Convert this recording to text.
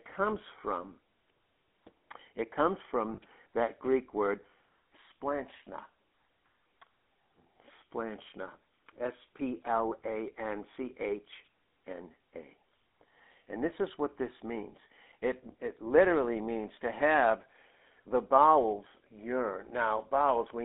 comes from it comes from that Greek word Splanchna. Splanchna. S P L A N C H N A. And this is what this means it, it literally means to have the bowels yearn. Now, bowels, we